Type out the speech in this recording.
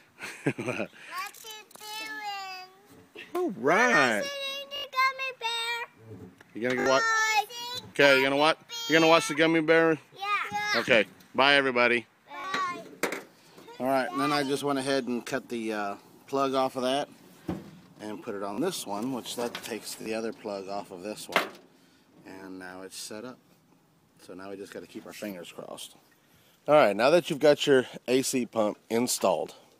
what? All right. You gonna go watch? Okay, you gonna watch? You gonna watch the gummy bear? Yeah. Okay. Bye, everybody. Bye. All right, and then I just went ahead and cut the uh, plug off of that and put it on this one, which that takes the other plug off of this one. And now it's set up. So now we just got to keep our fingers crossed. All right, now that you've got your AC pump installed,